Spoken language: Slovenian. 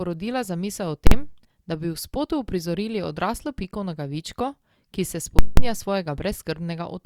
porodila zamisel o tem, da bi v spotu uprizorili odraslo Piko Nogavičko, ki se spominja svojega brezskrbnega